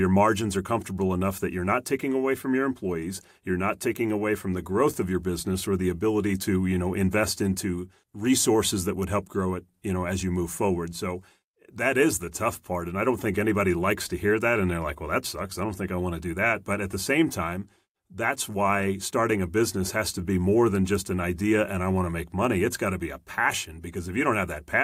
your margins are comfortable enough that you're not taking away from your employees, you're not taking away from the growth of your business or the ability to, you know, invest into resources that would help grow it, you know, as you move forward. So that is the tough part and I don't think anybody likes to hear that and they're like, "Well, that sucks. I don't think I want to do that." But at the same time, that's why starting a business has to be more than just an idea and I want to make money. It's got to be a passion because if you don't have that